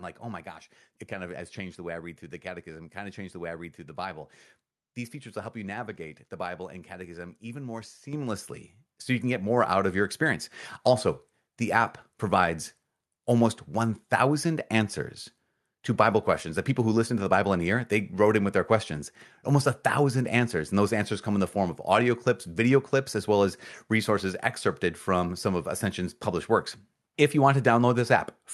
like, oh my gosh, it kind of has changed the way I read through the Catechism, kind of changed the way I read through the Bible. These features will help you navigate the Bible and Catechism even more seamlessly so you can get more out of your experience. Also, the app provides almost 1,000 answers to Bible questions. The people who listen to the Bible in here, they wrote in with their questions. Almost a thousand answers, and those answers come in the form of audio clips, video clips, as well as resources excerpted from some of Ascension's published works. If you want to download this app